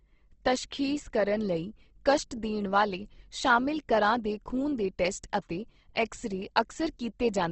ਤਸ਼ਖ਼ੀਸ ਕਰਨ ਲਈ ਕਸ਼ਟ ਦੇਣ ਵਾਲੇ ਸ਼ਾਮਿਲ ਕਰਾਂ ਦੇ ਖ਼ੂਨ ਦੇ ਟੈਸਟ ਅਤੇ ਐਕਸ ਰੇ ਅਕਸਰ ਕੀਤੇ